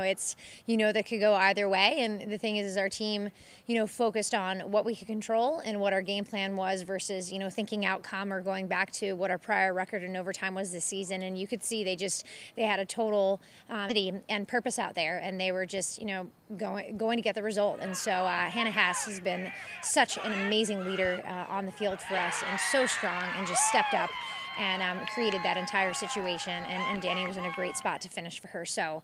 it's you know that could go either way. And the thing is, is our team, you know, focused on what we could control and what our game plan was versus you know thinking outcome or going back to what our prior record in overtime was this season. And you could see they just they had a total um, intensity and purpose out there, and they were just you know going going to get the result. And so uh, Hannah Hess has been such an amazing leader uh, on the field for us, and so strong, and just stepped up and um, created that entire situation. And, and, Dani was in a great spot to finish for her. So